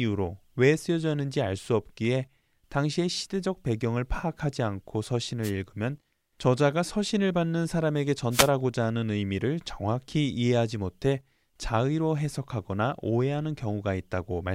이유로 왜 쓰여졌는지 알 수 없기에 당시의 시대적 배경을 파악하지 않고 서신을 읽으면 저자가 서신을 받는 사람에게 전달하고자 하는 의미를 정확히 이해하지 못해 자의로 해석하거나 오해하는 경우가 있다고